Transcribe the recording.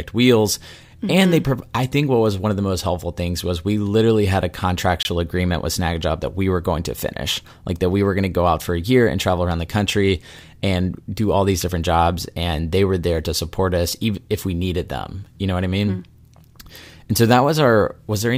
wheels. Mm-hmm. And they, mm-hmm. I think, what was one of the most helpful things was we literally had a contractual agreement with Snag a Job that we were going to finish, like that we were going to go out for a year and travel around the country and do all these different jobs and they were there to support us even if we needed them you know what i mean mm-hmm. and so that was our was there